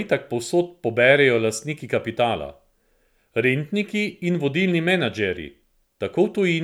itak povsod poberejo lastniki kapitala, rentniki in vodilni menedžerji, tako v tujini